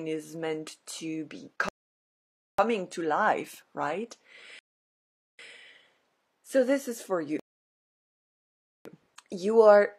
is meant to be coming to life, right? So, this is for you you are